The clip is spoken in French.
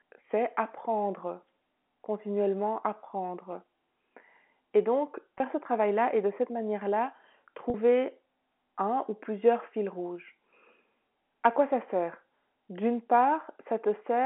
c'est apprendre, continuellement apprendre. Et donc, faire ce travail-là et de cette manière-là, trouver un ou plusieurs fils rouges. À quoi ça sert D'une part, ça te sert